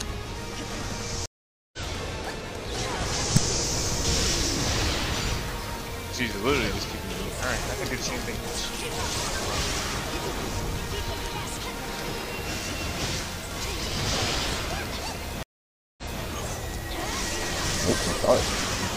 Jeez, literally just keep moving. Alright, I can do the same thing. Oh, I thought,